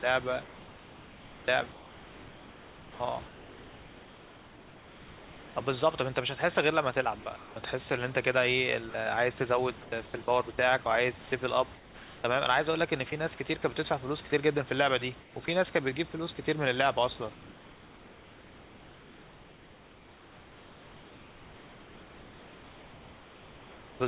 اللعبه لعبه اه آه، بالظبط طب انت مش هتحس غير لما تلعب بقى ما تحس ان انت كده ايه ال- عايز تزود في الباور بتاعك وعايز تليفل اب تمام انا عايز اقول لك ان في ناس كتير كانت بتدفع فلوس كتير جدا في اللعبه دي وفي ناس كانت بتجيب فلوس كتير من اللعبه اصلا